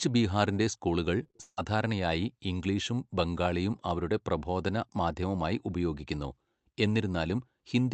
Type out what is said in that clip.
ബിഹാറിന്റെ സ്കൂളുകൾ സാധാരണയായി ഇംഗ്ലീഷും ബംഗാളിയും അവരുടെ പ്രബോധന മാധ്യമമായി ഉപയോഗിക്കുന്നു, എന്നിരുന്നാലും ഹിന്ദി